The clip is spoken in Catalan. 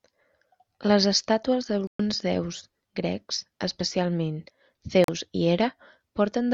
Les estàtues d'alguns déus grecs especialment Zeus i Hera porten